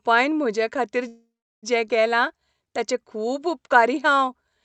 बापायन म्हजे खातीर जें केलां ताचें खूब उपकारी हांव.